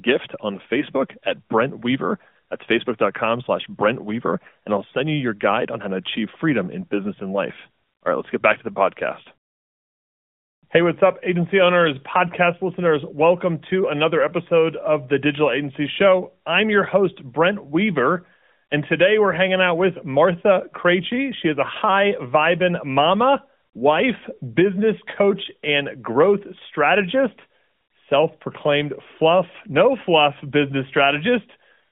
gift on Facebook at Brent Weaver. That's facebook.com slash Brent Weaver, and I'll send you your guide on how to achieve freedom in business and life. All right, let's get back to the podcast. Hey, what's up, agency owners, podcast listeners? Welcome to another episode of the Digital Agency Show. I'm your host, Brent Weaver. And today we're hanging out with Martha Krejci. She is a high vibin mama, wife, business coach, and growth strategist, self proclaimed fluff, no fluff business strategist.